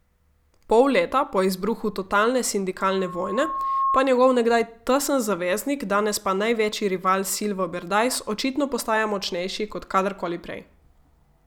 Pol leta po izbruhu totalne sindikalne vojne pa njegov nekdaj tesen zaveznik, danes pa največji rival Silvo Berdajs očitno postaja močnejši kot kadarkoli prej.